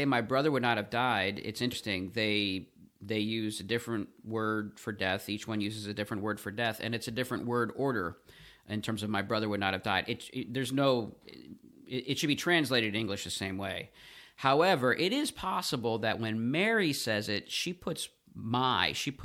my brother would not have died, it's interesting. They they use a different word for death. Each one uses a different word for death, and it's a different word order in terms of my brother would not have died. It, it there's no it, it should be translated in English the same way. However, it is possible that when Mary says it, she puts my, she